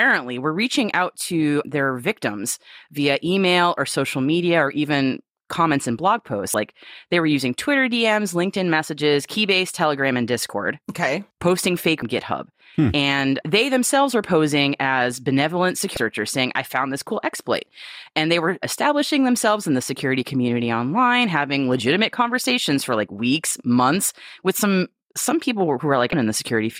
apparently were reaching out to their victims via email or social media or even comments and blog posts. Like they were using Twitter DMs, LinkedIn messages, Keybase, Telegram, and Discord. Okay. Posting fake GitHub. Hmm. And they themselves were posing as benevolent security researchers saying, I found this cool exploit. And they were establishing themselves in the security community online, having legitimate conversations for like weeks, months with some some people who are like in the security